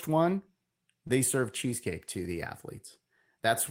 one, they served cheesecake to the athletes. That's